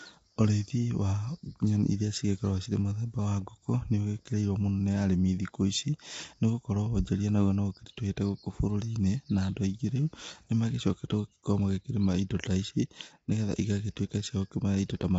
Ũrĩithi wa nyoni ĩrĩa cigĩkoragwo cirĩ mũthemba wa ngũkũ nĩ ũgĩkĩrĩirwo mũno nĩ arĩmi thikũ ici nĩgũkorwo wonjoria nagũo no ũkĩrĩtuhĩte gũkũ bũrũri-inĩ na andũ aingĩ rĩu nĩ magĩcokete gũkorwo makĩrĩma indo ta ici nĩgetha igagĩtuĩka cia gũkĩmahe indo ta